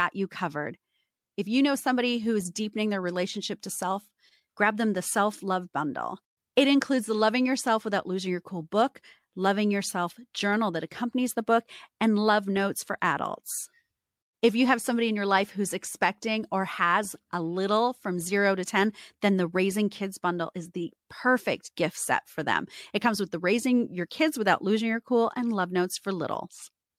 got you covered. If you know somebody who is deepening their relationship to self, grab them the self love bundle. It includes the Loving Yourself Without Losing Your Cool book, Loving Yourself journal that accompanies the book, and love notes for adults. If you have somebody in your life who's expecting or has a little from zero to 10, then the Raising Kids bundle is the perfect gift set for them. It comes with the Raising Your Kids Without Losing Your Cool and Love Notes for Littles.